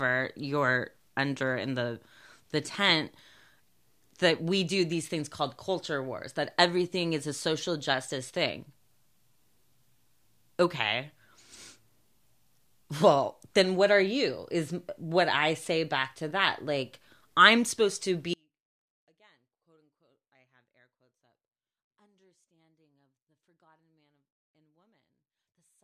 you're under in the the tent, that we do these things called culture wars. That everything is a social justice thing. Okay well, then what are you? Is what I say back to that. Like, I'm supposed to be,